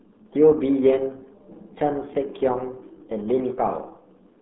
Teo Bee Yen Chan Sek Keong and Lin Gao